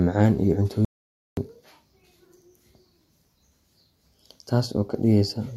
macmacaan iyo cuntooyin taas oo ka dhigaysa